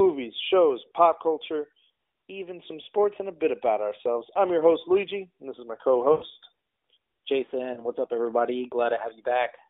movies, shows, pop culture, even some sports, and a bit about ourselves. I'm your host, Luigi, and this is my co host, Jason. What's up, everybody? Glad to have you back.